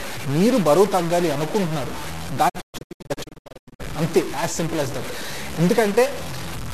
మీరు బరువు తగ్గాలి అనుకుంటున్నారు దాన్ని ఫస్ట్ తీసి డస్ట్బిన్లో పడదొబ్బాడు అంతే యాజ్ సింపుల్ యాజ్ దట్ ఎందుకంటే